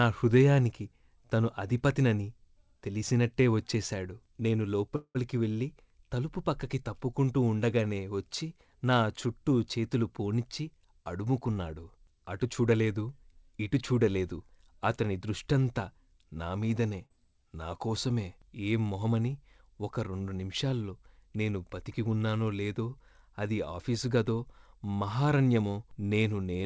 నా హృదయానికి తను అధిపతినని తెలిసినట్టే వచ్చేశాడు. నేను లోపలికి వెళ్ళి తలుపు పక్కకి తప్పుకుంటూ ఉండగానే వచ్చి నా చుట్టూ చేతులు పోనిచ్చి అడుముకున్నాడు. అటు చూడలేదు, ఇటు చూడలేదు. అతని దృష్టంతా నామీదనే, నాకోసమే. ఏం మొహమని ఒక రెండు నిమిషాల్లో నేను బతికి ఉన్నానో లేదో, అది ఆఫీసు గదో, మహారణ్యమో, నేను